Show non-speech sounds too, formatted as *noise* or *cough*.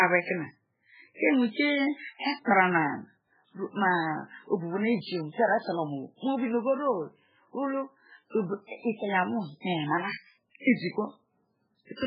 ekoma kenuke kpara hah pa obobho idion tetoloroan obho ubhinogh arooy *hesitation* ekeyaar uwony wepanagh idikiha kedio